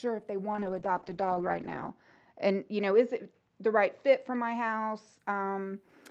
sure if they want to adopt a dog right now. And, you know, is it the right fit for my house? Um,